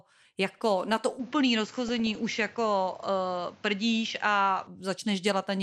jako na to úplný rozchození už jako uh, prdíš a začneš dělat na